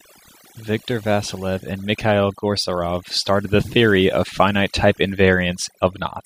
Viktor Vassiliev and Mikhail Goussarov started the theory of finite type invariants of knots.